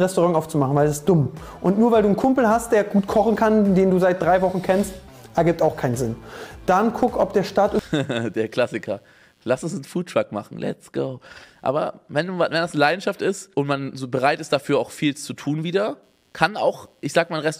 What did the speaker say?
Restaurant aufzumachen, weil das ist dumm. Und nur weil du einen Kumpel hast, der gut kochen kann, den du seit drei Wochen kennst, ergibt auch keinen Sinn. Dann guck, ob der Staat... der Klassiker lass uns einen Foodtruck machen, let's go. Aber wenn, wenn das Leidenschaft ist und man so bereit ist, dafür auch viel zu tun wieder, kann auch, ich sag mal, ein